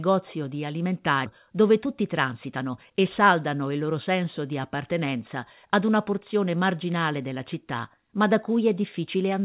negozio di alimentari dove tutti transitano e saldano il loro senso di appartenenza ad una porzione marginale della città, ma da cui è difficile